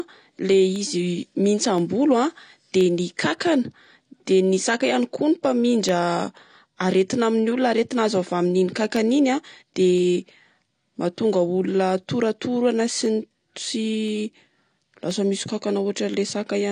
,le izy mihintsambolo a ,de ny kakana de ny saka ihany koa no mpamidra aretina amin'ny olona aretina azo avy amin'iny kakana iny a. De mahatonga olona toratorana sy-ny-sy lasa misy kakana otran'le saka ihany